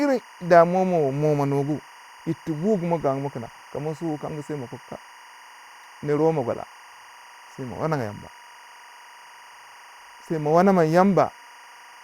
yirin da muwa wu yo mo ma nugu yirtu bugu mo gangu mo kina ka ma su wukangu sai moko kai ner wo mo gwala, sai mo wananga yamba sai mo wana man yamba